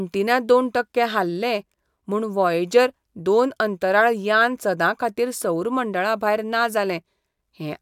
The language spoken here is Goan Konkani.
एंटिना दोन टक्के हाल्लें म्हूण व्हॉयेजर दोन अंंतराळ यान सदां खातीर सौर मंडळाभायर ना जालें हें